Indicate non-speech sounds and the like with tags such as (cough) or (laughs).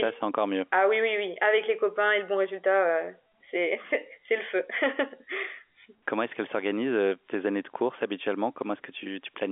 c'est encore mieux. Ah oui, oui, oui. Avec les copains et le bon résultat, euh, (laughs) c'est c'est le feu. (laughs) Comment est-ce qu'elle s'organise euh, tes années de course habituellement Comment est-ce que tu, tu